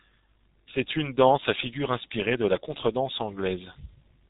C'est une danse à figures inspirée de la contredanse anglaise.